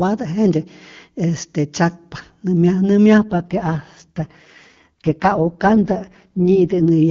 jentyä este tzyakpa, näma nämyajpa que hasta que ka'ukantä nyi'tänäyajpa'knhtä,